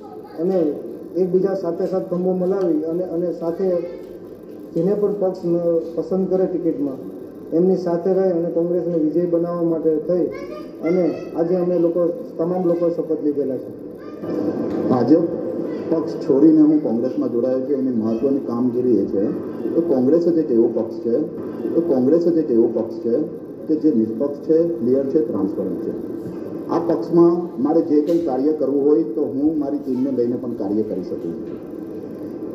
અને એકબીજા સાથે સાથે ખંભો મલાવી અને અને સાથે જેને પણ પક્ષ પસંદ કરે ટિકિટમાં એમની સાથે રહી અને કોંગ્રેસને વિજય બનાવવા માટે થઈ અને આજે અમે લોકો તમામ લોકો શપથ લીધેલા છે ભાજપ પક્ષ છોડીને હું કોંગ્રેસમાં જોડાયો છું એની મહત્વની કામગીરી એ છે કે કોંગ્રેસ જ એક એવો પક્ષ છે કે જે નિષ્પક્ષ છે ક્લિયર છે ટ્રાન્સપરન્ટ છે આ પક્ષમાં મારે જે કંઈ કાર્ય કરવું હોય તો હું મારી ટીમને લઈને પણ કાર્ય કરી શકું છું